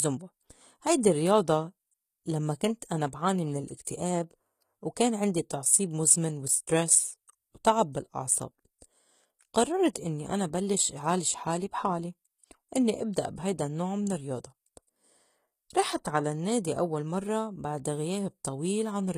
الزّومبا، هيدي الرّياضة لمّا كنت أنا بعاني من الاكتئاب وكان عندي تعصيب مُزْمن و stress وتَعَب بالأعصاب قرّرت إنّي أنا بلّش عالج حالي بحالي وإنّي إبداء بي هيدا النّوع من الرّياضة. رِحِت على النّادي أوّل مرّة بعد غياب طويل عن